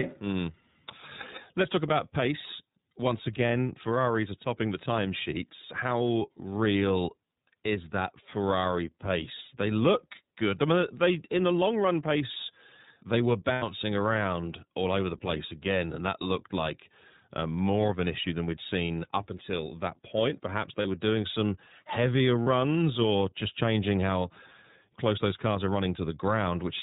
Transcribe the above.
plate. Mm. Let's talk about pace once again, Ferraris are topping the timesheets. How real is that Ferrari pace? They look good. I mean, they in the long run pace, they were bouncing around all over the place again, and that looked like um, more of an issue than we'd seen up until that point. Perhaps they were doing some heavier runs or just changing how close those cars are running to the ground, which